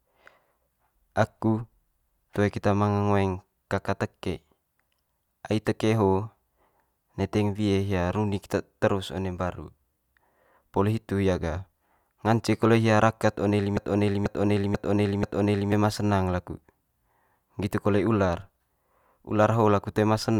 Aku toe keta manga ngoeng kaka teke, ai teke ho neteng wie hia runi keta terus one mbaru. Poli hitu hia gah ngance kole hia raket one lime ma senang laku, nggitu kole ular. Ular ho laku tara toe ma